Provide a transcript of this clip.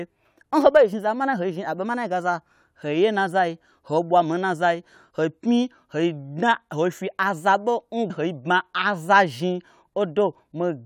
n hoɓei zhni zamanai hoi zhni aɓo manai gaza hoye n nazai hoi ɓwa mi n nazai hoi pmyihoi fyi aza ɓo n hoi bma aza zhni odo mi